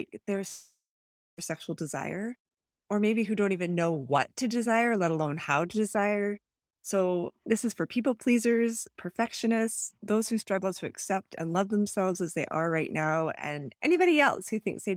there's sexual desire, or maybe who don't even know what to desire, let alone how to desire. So, this is for people pleasers, perfectionists, those who struggle to accept and love themselves as they are right now, and anybody else who thinks they'd